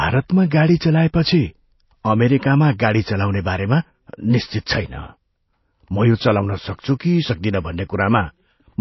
भारतमा गाडी चलाएपछि अमेरिकामा गाडी चलाउने बारेमा निश्चित छैन। म यो चलाउन सक्छु कि सक्दिनँ भन्ने कुरामा